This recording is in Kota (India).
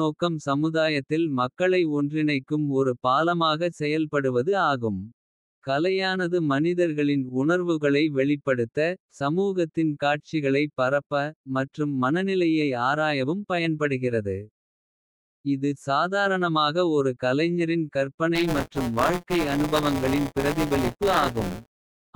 நோக்கம் சமுதாயத்தில் மக்களை ஒன்றிணைக்கும். ஒரு பாலமாக செயல்படுவது ஆகும் கலையானது. மனிதர்களின் உணர்வுகளை வெளிப்படுத்த. சமூகத்தின் காட்சிகளை பரப்ப மற்றும் மனநிலையை. ஆராயவும் பயன்படுகிறது இது சாதாரணமாக ஒரு. கலைஞரின் கற்பனை மற்றும் வாழ்க்கை அனுபவங்களின். பிரதிபலிப்பு ஆகும்